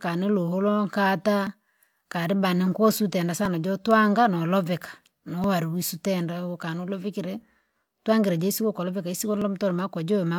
kaniluhulo rwankata, kaliba na nkosu utenda sana jotwanga noloveka. No ware wusu tenda ukanolovikire, twangire jisu okoloveka isiku lamtondo ma kuju ma